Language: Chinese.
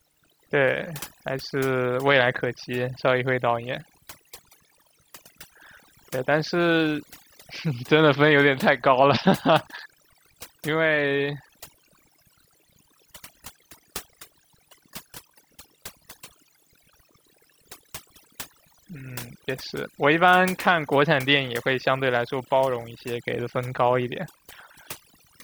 对，还是未来可期，邵艺辉导演。对，但是 真的分有点太高了，因为嗯，也是。我一般看国产电影也会相对来说包容一些，给的分高一点，